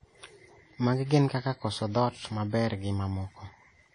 Magi gin kaka koso dhoth maber gi mamoko